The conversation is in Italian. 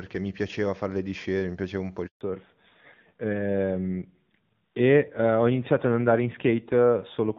perché mi piaceva fare le discese, mi piaceva un po' il surf. Ehm, e eh, ho iniziato ad andare in skate eh, solo